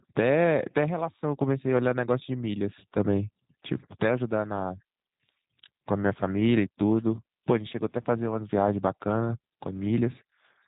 Até, até relação, eu comecei a olhar negócio de milhas também. Tipo, até ajudar na, com a minha família e tudo. Pô, a gente chegou até a fazer umas viagens bacanas com a milhas.